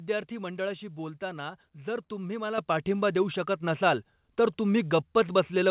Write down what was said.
विद्यार्थी मंडळाशी बोलताना जर तुम्ही मला पाठिंबा देऊ शकत नसाल, तर तुम्ही गप्पच बसलेलं